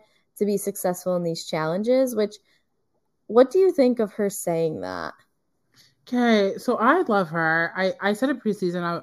to be successful in these challenges, which what do you think of her saying that? Okay, so I love her. I I said a preseason I,